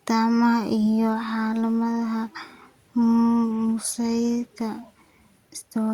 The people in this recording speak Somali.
astaamaha iyo calaamadaha mosaicka trisomy